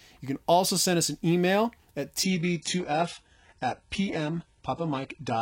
You can also send us an email at TB2F at pmpapamike.me.